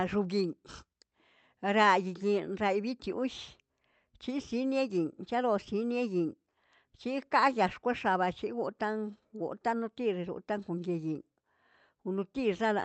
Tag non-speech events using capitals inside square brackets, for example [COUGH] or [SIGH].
xuguiꞌin [NOISE] rayildin raybichiuꞌush, chisiꞌiniꞌe yinꞌ charoꞌsiniꞌe yin' chikaꞌyaxkwexabachiwotan wotaꞌnokiroꞌr wotaꞌn kon yiyinꞌ, wonotir zaran